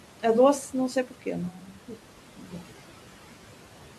a doce, não sei porquê, não, não gosto.